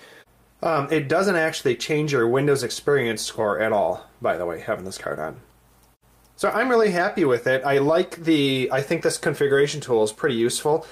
Um, it doesn't actually change your Windows experience score at all, by the way, having this card on. So I'm really happy with it. I like the, I think this configuration tool is pretty useful,